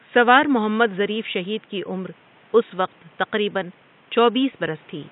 سوار محمد ظریف شہید کی عمر اس وقت تقریباً چوبیس برس تھی ۔